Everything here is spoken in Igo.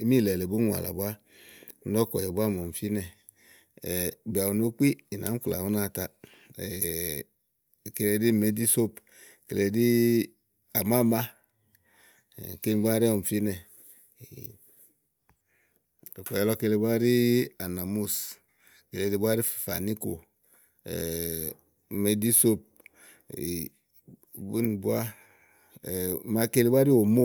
míìlɛ lèe búni ŋùàlã búá úni ɖí ɔ̀kùɛ̀yɛ búá màa ɔmi fínɛ bìà bù no kpí nàáá mi klà únáa ta kele ɖi mèéɖí sóòp kele ɖí àmámàá. kíni búá ɖi ɔmi fínɛ ɔ̀kùɛ̀yɛ lɔ kile búá ɖí ànàmúùs, kele búá ɖi fàníkò mèédi sòóp bú ni búá màa kele búá ɖí òmóo.